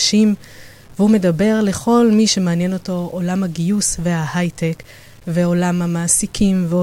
והוא מדבר לכל מי שמעניין אותו עולם הגיוס וההייטק. ועולם המעסיקים